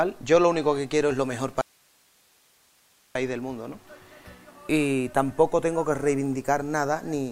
Yo lo único que quiero es lo mejor para país del mundo, ¿no? Y tampoco tengo que reivindicar nada ni,